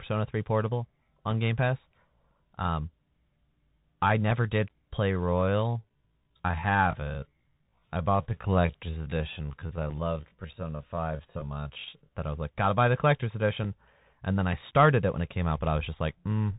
persona 3 portable on game pass um i never did play royal I have it. I bought the collector's edition because I loved Persona 5 so much that I was like, gotta buy the collector's edition. And then I started it when it came out, but I was just like, mm, hasn't been long enough. It's still too fresh in my